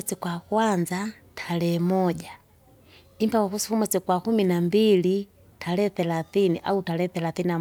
gwakwanza tarehe moja, impaka ukusika umwesi ugwakumi nambili tarehe therasini au tarehe therasini